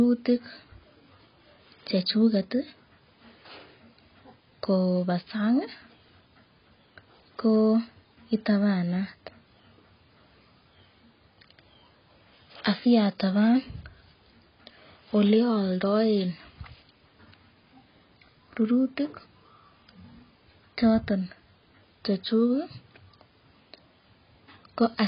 rurutik chechuket koba sang ko itabanat asiataban ole oldoen rurutik choton che chuk ko